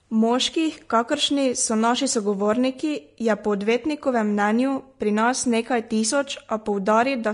Moških, kakršni so naši sogovorniki, je po odvetnikovem mnenju pri nas nekaj tisoč, a poudari, da